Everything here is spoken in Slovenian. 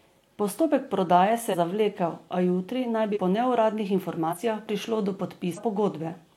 Postopek prodaje se zavlekel, a jutri naj po neuradnih informacijah prišlo do podpisa pogodbe.